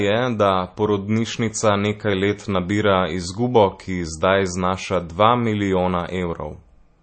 je, da porodnišnica nekaj let nabira izgubo, ki zdaj znaša dva milijona evrov.